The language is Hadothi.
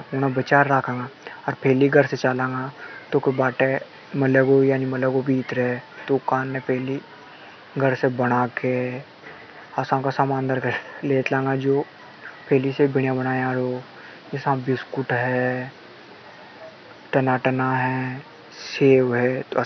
बाट में मले नी मले। तो असा करांगा।